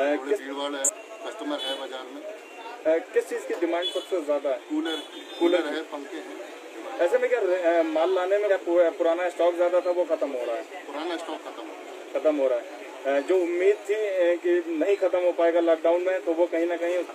किस भीड़ भाड़ है कस्टमर है बाजार में किस चीज़ की डिमांड सबसे ज़्यादा है कूलर कूलर है पंखे हैं ऐसे में क्या माल लाने में या पुराना स्टॉक ज़्यादा था वो ख़त्म हो रहा है पुराना स्टॉक ख़त्म ख़त्म हो रहा है जो उम्मीद थी कि नहीं ख़त्म हो पाएगा लॉकडाउन में तो वो कहीं ना कहीं